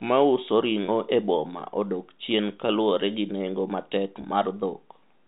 mauso ring'o e boma odok chien kaluwore gi nengo matek mar dhok